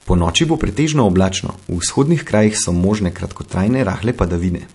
Ponoči bo pretežno oblačno, v vzhodnih krajih so možne kratkotrajne rahle padavine.